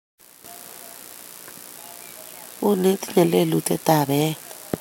Uni itinye lelutietab eet